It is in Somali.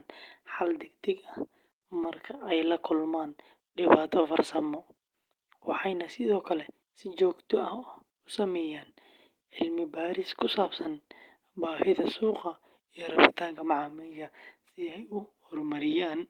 xal degdeg ah marka ay la kulmaan dhibaato farsamo, waxayna sidoo kale si joogto ah u sameeyaan cilmi baaris ku saabsan baahida suuqa iyo rabitaanka macaamiisha si ay u horumariyaan